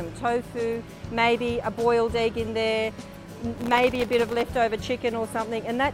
some tofu, maybe a boiled egg in there, maybe a bit of leftover chicken or something, and that